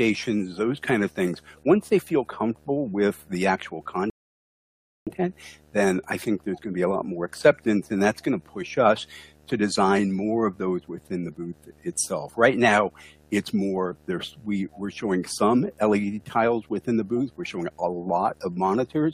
stations, those kind of things. Once they feel comfortable with the actual content, then I think there's going to be a lot more acceptance, and that's going to push us to design more of those within the booth itself. Right now, it's more there's we we're showing some LED tiles within the booth. We're showing a lot of monitors,